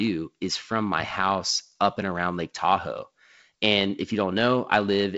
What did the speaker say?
do is from my house up and around Lake Tahoe. And if you don't know, I live